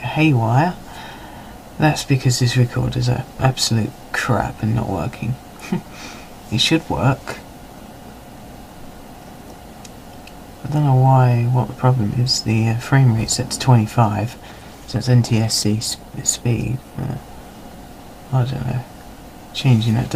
haywire. That's because this recorder's absolute crap and not working. it should work. I don't know why, what the problem is. The uh, frame rate set to 25, so that's NTSC sp speed. Uh, I don't know. Changing that